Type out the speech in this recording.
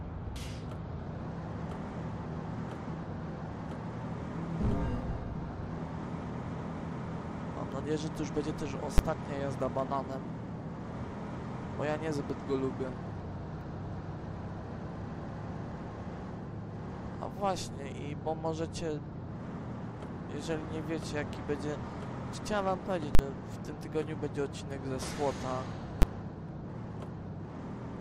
Mam nadzieję, że to już będzie też ostatnia jazda bananem. Bo ja niezbyt go lubię. A właśnie, i bo możecie jeżeli nie wiecie jaki będzie... chciałem wam powiedzieć, że w tym tygodniu będzie odcinek ze Słota.